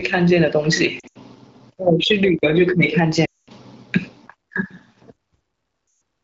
看见的东西，我去旅游就可以看见